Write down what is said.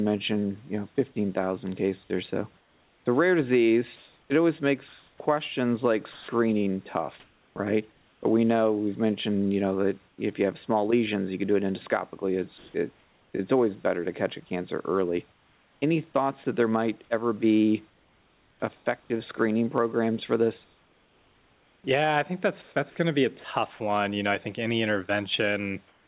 mentioned you know fifteen thousand cases or so. So rare disease. It always makes questions like screening tough, right? But we know we've mentioned you know that if you have small lesions, you can do it endoscopically. It's it, it's always better to catch a cancer early. Any thoughts that there might ever be effective screening programs for this? Yeah, I think that's that's going to be a tough one. You know, I think any intervention